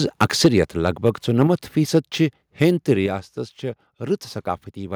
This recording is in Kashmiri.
اكثرِیت لگ بھگ ژُنمنتھ فی صد چھِ ہیندِ تہٕ رِیاستس چھے٘ رٕژ سقافتی